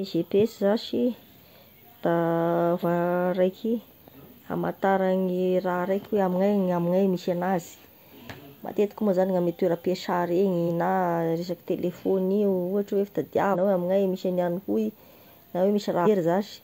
GPS zashy da fomba raiky hamatara gne raha raiky hoe gn'amignay gn'amignay misy anazy, matetiky moa zagny gn'ame toeram-piasa regny, na resaky telefaony io, ohatry oe fitadiavagny na hoe gn'amignay misy any raha hoy, na oe misy raha very zashy,